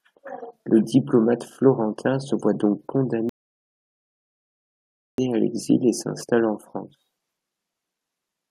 Le diplomate florentin se voit donc condamné à l'exil et s'installe en France.